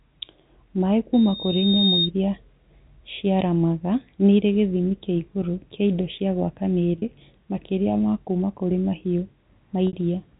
Mai Kuma kũrĩ nyamũ iria ciaramaga nĩirĩ gĩthimi kĩa igũrũ kĩa indo cia gwaka mwĩrĩ makĩria ma kuuma kũrĩ mahiũ ma iria